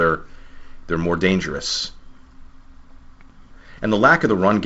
they're more dangerous. And the lack of the run